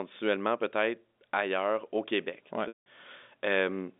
éventuellement, peut-être ailleurs au Québec. tu Euh,